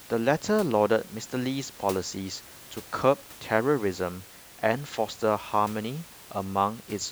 the latter lauded Mister Lee's policies to curb terrorism and foster harmony among its